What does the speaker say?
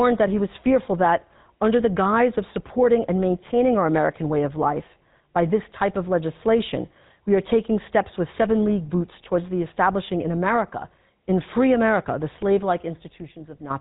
warned that he was fearful that, under the guise of supporting and maintaining our American way of life, by this type of legislation, we are taking steps with seven league boots towards the establishing in America in free America, the slave like institutions of Nazi